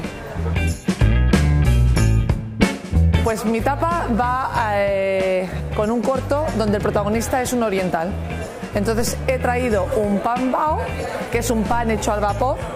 Pues mi tapa va eh, con un corto donde el protagonista es un oriental. Entonces he traído un pan bao, que es un pan hecho al vapor,